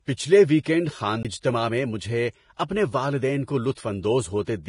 پچھلے ویکینڈ خاندانی اجتماع میں مجھے اپنے والدین کو لطف اندوز ہوتے